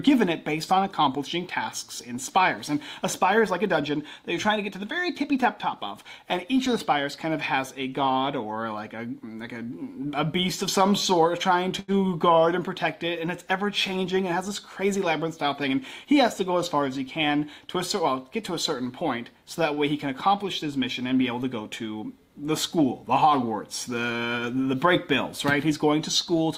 given it based on accomplishing tasks in spires. And a spire is like a dungeon that you're trying to get to the very tippy top top of. And each of the spires kind of has a god or like a like a, a beast of some sort trying to guard and protect it. And it's ever changing. It has this crazy labyrinth style thing. And he has to go as far as he can to a certain well, get to a certain point so that way he can accomplish his mission and be able to go to the school, the Hogwarts, the the Brakebills, right? He's going to school to